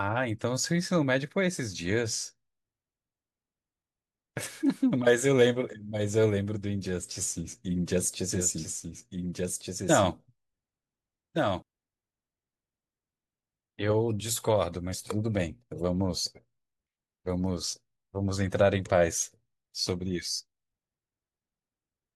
ah, então o seu ensino médio foi esses dias. Mas eu lembro, mas eu lembro do Injustice, Injustice, sim. Não. Eu discordo, mas tudo bem. Vamos, vamos, vamos entrar em paz sobre isso.